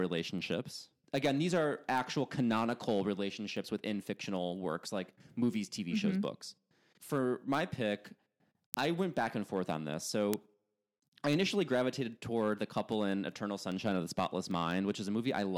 relationships. Again, these are actual canonical relationships within fictional works like movies, TV shows, mm-hmm. books. For my pick, I went back and forth on this. So I initially gravitated toward the couple in Eternal Sunshine of the Spotless Mind, which is a movie I